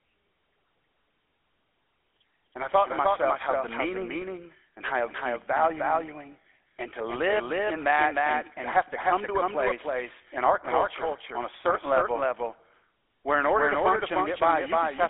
And I thought to myself, how demeaning and how devaluing. And to live in that and have to come to a place in our culture on a certain level where, in order to function and get by, you